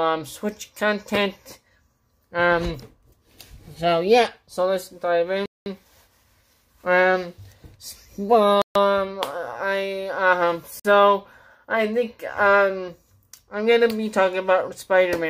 um, Switch content. Um, so yeah, so let's dive in. Um, um, I um, so I think um, I'm gonna be talking about Spider-Man.